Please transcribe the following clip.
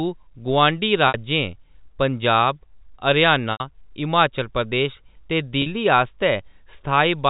गुआंढी राज्यें पंजाब, हरियाणा, हिमाचल प्रदेश ते दिल्ली आस्तै स्थायी